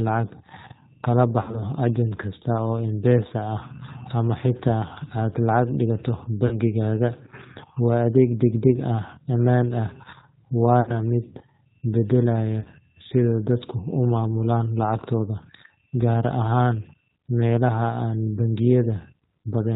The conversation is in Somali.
lacag kala baxdo agent kasta oo M-Pesa ah, ama xitaa aad lacag dhigato bangigaaga. Waa adeeg degdeg ah, ammaan ah, waana mid beddelay sida dadka u maamulaan lacagtooda, gaar ahaan meelaha aan bangiyada badani